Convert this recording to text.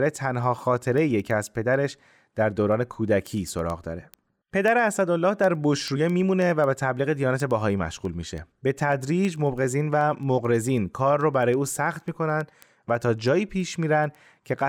تنها خاطره یکی از پدرش در دوران کودکی سراغ داره پدر اسدالله در بشرویه میمونه و به تبلیغ دیانت باهایی مشغول میشه به تدریج مبغزین و مغرزین کار رو برای او سخت میکنن و تا جایی پیش میرن که